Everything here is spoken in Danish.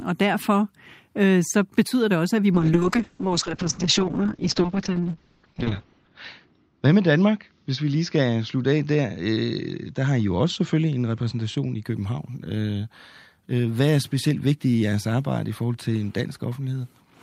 og derfor øh, så betyder det også, at vi må lukke vores repræsentationer i Storbritannien. Ja. Hvad med Danmark? Hvis vi lige skal slutte af der, øh, der har I jo også selvfølgelig en repræsentation i København. Øh, øh hvad er specielt vigtigt i jeres arbejde i forhold til en dansk offentlighed?